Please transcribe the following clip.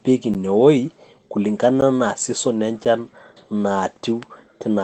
ipik ineweji kulingana enaa season echan naatiu